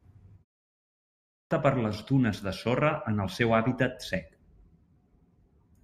Salta per les dunes de sorra en el seu hàbitat sec.